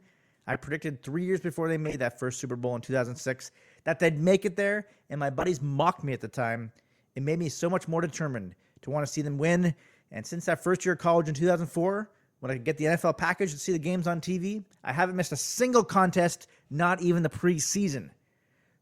I predicted three years before they made that first Super Bowl in 2006 that they'd make it there, and my buddies mocked me at the time. It made me so much more determined to want to see them win. And since that first year of college in 2004, when I could get the NFL package to see the games on TV, I haven't missed a single contest not even the preseason.